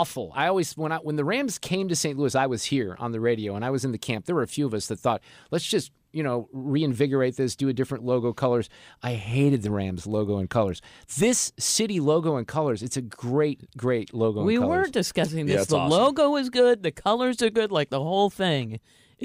awful. I always when I when the Rams came to St. Louis, I was here on the radio and I was in the camp. There were a few of us that thought, let's just you know reinvigorate this, do a different logo, colors. I hated the Rams logo and colors. This city logo and colors, it's a great, great logo. We were discussing this. Yeah, the awesome. logo is good, the colors are good, like the whole thing